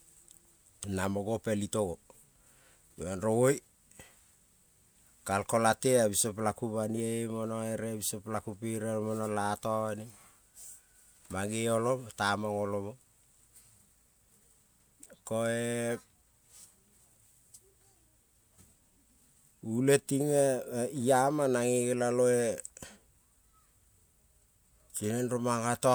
namo gopel itogo pelen mo rong oe kalkola te biso pela ku banenabe mono biso pela ku perebe mono atone mane erio tamon oiomo ko e iama ko nenge ngelabe. Tinen romona